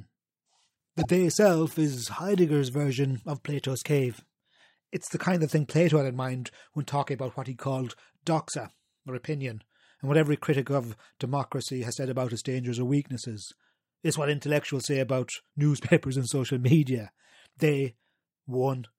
The day itself is Heidegger's version of Plato's cave. It's the kind of thing Plato had in mind when talking about what he called doxa, or opinion, and what every critic of democracy has said about its dangers or weaknesses. It's what intellectuals say about newspapers and social media. They one,